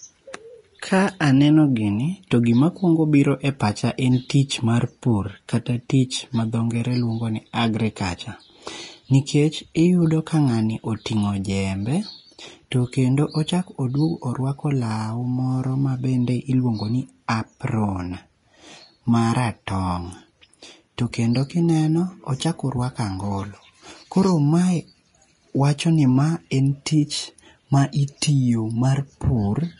Ka aneno gini to gima kuongo biro e pacha en tich mar pur kata tich ma dho ngere luongo ni agriculture. Nikech iyudo ka ng'ani oting'o jembe to kendo ochako oruako law moro mabende iluongo ni apron maratong'. To kendo ka ineno ochako oruako angolo koro mae wacho ni ma en tich ma itiyo mar pur